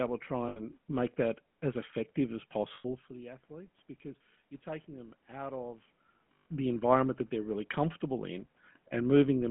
able to try and make that as effective as possible for the athletes? Because you're taking them out of the environment that they're really comfortable in and moving them